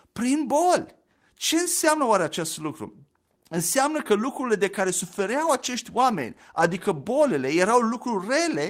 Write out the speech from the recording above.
Prin boli. Ce înseamnă oare acest lucru? Înseamnă că lucrurile de care sufereau acești oameni, adică bolele, erau lucruri rele